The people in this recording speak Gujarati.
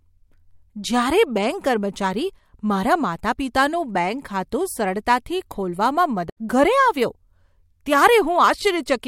જ્યારે બેંક કર્મચારી મારા માતાપિતાનું બેંક ખાતું સરળતાથી ખોલવામાં મદદ ઘરે આવ્યો, ત્યારે હું આશ્ચર્યચકિત